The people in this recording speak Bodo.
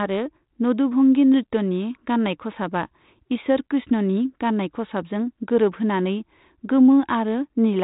आरो नदुभंगि नृत्यनि गाननाय खसाबा इसोर कृष्णनि गाननाय खसाबजों गोरोब होनानै गोमो आरो निला